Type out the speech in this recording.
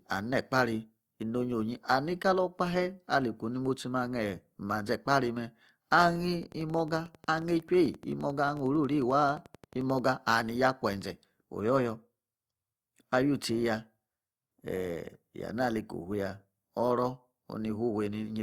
ne Ekpaari yinor yoyin and ni kali okpahe ali ku ni motu angyine manȝil Elpaari me angyi imoga angyi echwe imoga angyin ororie waa imoga and yakwanȝe oyo yor alu tse ya eh!yana-alikowuya oro oni fufia